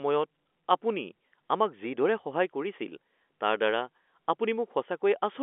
সময়ত আপুনি আমাক যি দৰে সহায় কৰিছিল তাৰ দ্বাৰা আপুনি মোক সঁচাকৈয়ে